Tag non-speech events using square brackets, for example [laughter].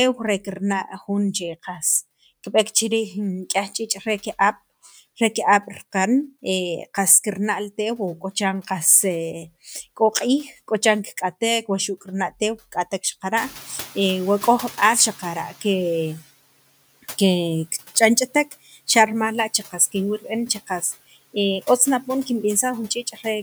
kirna' jun che qas kib'ej chi riij nik'yaj ch'iich' re ki'ab' raqan qas kirna' li tew qas k'o q'iij waxu' kirna' teew kiq'atek xaqara' [hesitation] k'o jab'al xaqara' qe ch'anch'atek xa' rimal la' kinwil re'en che qas otz na pon kinb'insaj jun ch'iich' che